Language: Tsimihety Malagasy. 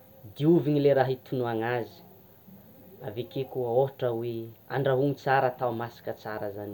diovina le raha itonoana azy, avekeo koa, ohatra hoe: andrahoina tsara atao masaka tsara zany